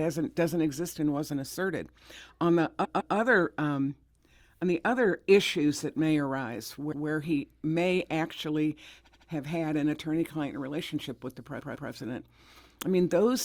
hasn't doesn't exist and wasn't asserted. On the other um, on the other issues that may arise, where he may actually have had an attorney-client relationship with the president, I mean, those